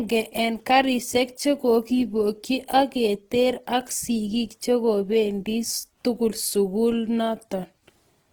en garishek chekokipoyi ak keter aksigik chengopenin tugul sukul naton